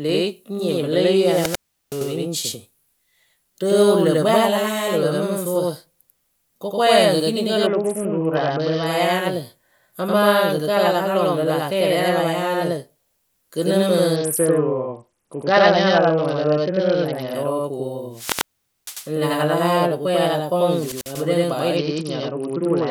nyɩŋ pɨle pɨŋ ci rɨ wɨlǝǝkpɨ we a ya la yaalɨ pɨ mɨŋ fɨ wǝ kʊkɔyǝ gǝkiniŋ kǝ oloko fuu ŋwɨ rɨ wɨraakpǝ apa yaalɨ amaa gǝkǝ alaka lɔ ŋwɨ rɨ lakɛrɛŋ apa yaalɨ kɨ nɨ mɨ sǝpɨ wɔɔ ko ka alanya ala lɔ ŋwɨ ǝlǝpǝ tɨnɨ rɨ la nyarʊwǝ ko wɔɔ ŋ lǝ a la yaalɨ kʊkɔɛ ala kɔ ŋwɨ jupakakpɨrɛŋ ŋ kpawe lée ci nyarʊ ko oturu wɨ la